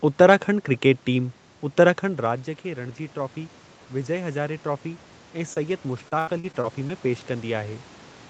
Uttarakhand cricket team Uttarakhand राज्य खे Ranji trophy, Vijay Hazare trophy ऐं सैयद मुश्ताक अली ट्रॉफी में पेश कंदी आहे।